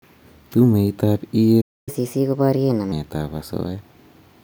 Tumeit ab EACC ko borie namet ab asoya